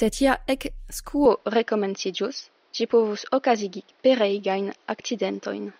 Se tia ekskuo rekomenciĝus, ĝi povus okazigi pereigajn akcidentojn.